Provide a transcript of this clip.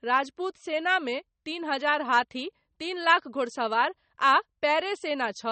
राजपूत सेनामे तीन हजार हाथी, तीन लाख घोड़सवार आ पयरे सेना